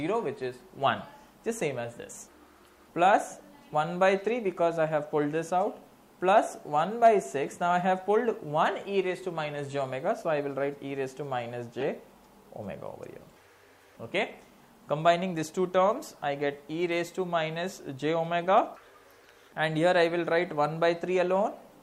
0 which is 1 just same as this plus 1 by 3 because I have pulled this out plus 1 by 6 now I have pulled 1 e raised to minus j omega so I will write e raised to minus j omega over here okay combining these two terms I get e raised to minus j omega and here I will write 1 by 3 alone